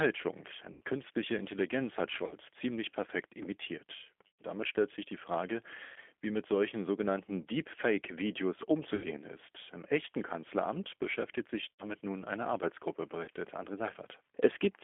Fälschung. Eine künstliche Intelligenz hat Scholz ziemlich perfekt imitiert. damit stellt sich die Frage, wie mit solchen sogenannten Deepfake-Videos umzugehen ist. Im echten Kanzleramt beschäftigt sich damit nun eine Arbeitsgruppe, berichtet André Seifert. Es gibt